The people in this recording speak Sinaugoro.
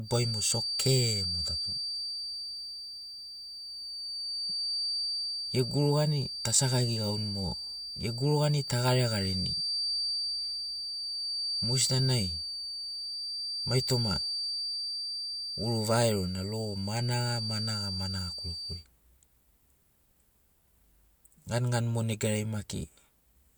gubai mo soke mo tatoni egurugani tasagagi gauni mo egurugani tagaregareni mogesina nai mai toma guru vaerona logo managa managa managa korikori ganigani mo negariai maki